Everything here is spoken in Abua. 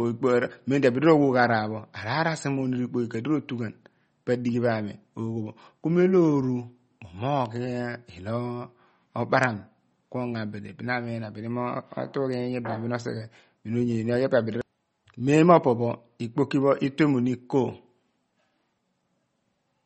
kpora mem di abidi ro wa ogho araar pho araar asi muniir ikpoki ku edi rotu ghan epe dighi pho ami ogho pho ku mem lo oru mu mogh ilo omaram ku ongo abidi bin na amiin abidi mo tugh iiny ibam bin obighe bin onyeni oghi epe abidi re /unintelligable/mem mo opo pho ikpoki pho itue ikoh